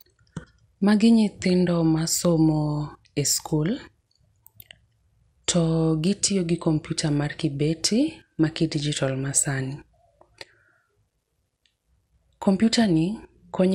Magi nyithindo masomo e skul, to gitiyo gi kompiuta mar kibeti makidijitol Masani. Kompiutani konyo